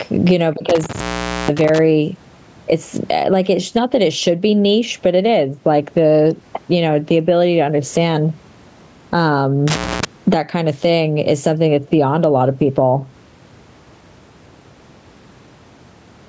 you know, because very, it's uh, like it's not that it should be niche, but it is like the, you know, the ability to understand um that kind of thing is something that's beyond a lot of people.